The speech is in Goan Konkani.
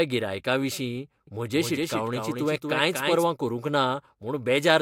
गिरायकाविशीं म्हजे शिटकावणेची तुवें कांयच पर्वा करूंक ना म्हूण बेजार